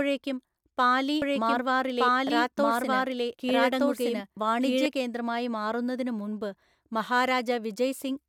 അപ്പോഴേക്കും, പാലി മാർവാറിലെ റാത്തോർസിന് കീഴടങ്ങുകയും വാണിജ്യ കേന്ദ്രമായി മാറുന്നതിന് മുമ്പ് മഹാരാജ വിജയ് സിംഗ്